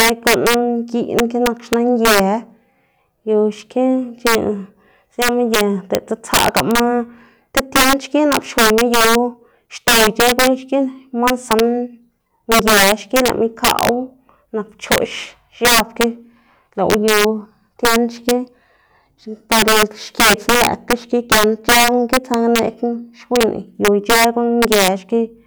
guꞌn giꞌn ki nak xna nge yu xki siama ye diꞌltsa tsaꞌgama ti tiend xki nap xwiyma yu xdo ic̲h̲ë guꞌn xki, mansan nge xki lëꞌma ikaꞌwu nak pchoꞌx x̱ab ki lëꞌwu yu tiend xki, par lo xkiedznu lëꞌkga giend ic̲h̲ë guꞌn ki saꞌnga neꞌgna xwiyná yu ic̲h̲ë guꞌn nge xki